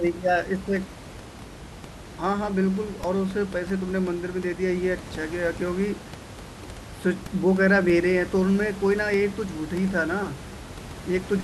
किया इससे हाँ हाँ बिल्कुल और उसे पैसे तुमने मंदिर में दे दिया ये अच्छा किया क्योंकि सु- वो कह रहा मेरे हैं तो उनमें कोई ना एक तो झूठ ही था ना एक तो